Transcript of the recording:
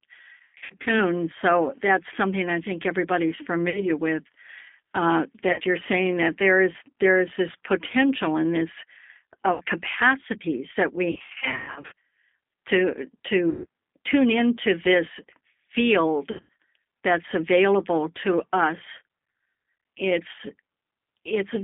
cocoon. So that's something I think everybody's familiar with. Uh, that you're saying that there is there is this potential in this of capacities that we have to to tune into this field that's available to us. It's it's